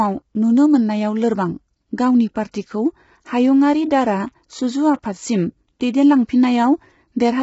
नुनो मोननायाव लोरबां, गावनि पार्टीखौ हायुंआरि दारा सुजु आफादसिम दैदेनलांफिननायाव देरहासार